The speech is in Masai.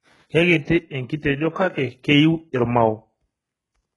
Kekiti enkitejo kake keiyu irmao.